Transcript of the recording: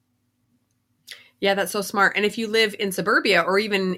Yeah, that's so smart. And if you live in suburbia or even